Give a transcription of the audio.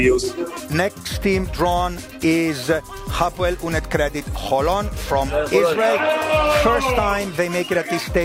feels. Next team drawn is Hapoel Unet Credit Holon from Israel. First time they make it at this stage